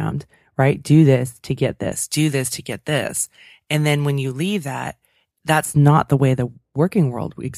right? Do this to get this, do this to get this. And then when you leave that, that's not the way the working world